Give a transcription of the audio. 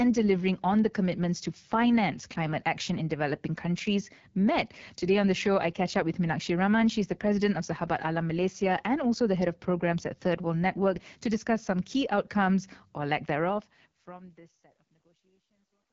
delivering on the commitments to finance climate action in developing countries, met? Today on the show, I catch up with Minakshi Raman. She's the president of Sahabat Alam Malaysia and also the head of programs at Third World Network to discuss some key outcomes or lack thereof from this set of negotiations. Welcome,